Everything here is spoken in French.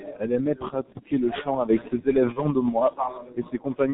Elle aimait pratiquer le chant avec ses élèves vendômois et ses compagnons